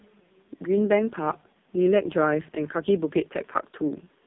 Greenbank Park Lilac Drive and Kaki Bukit Techpark two